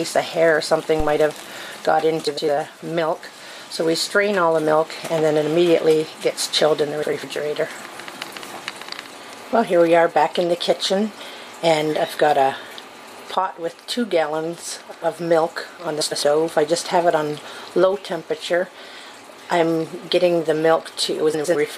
a hair or something might have got into the milk. So we strain all the milk and then it immediately gets chilled in the refrigerator. Well, here we are back in the kitchen and I've got a pot with two gallons of milk on the stove. I just have it on low temperature. I'm getting the milk to, it was in the